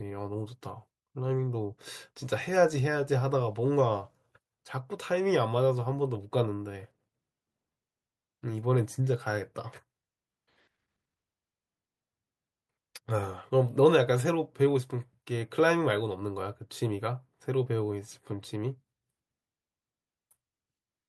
어 너무 좋다 클라이밍도 진짜 해야지 해야지 하다가 뭔가 자꾸 타이밍이 안 맞아서 한 번도 못 갔는데 음, 이번엔 진짜 가야겠다. 아, 그럼 너는 약간 새로 배우고 싶은 게 클라이밍 말고는 없는 거야? 그 취미가? 새로 배우고 싶은 취미?